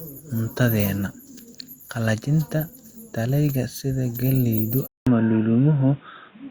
cuntadeenna: Qalajinta dalagyada sida galleyda ama lulumuhu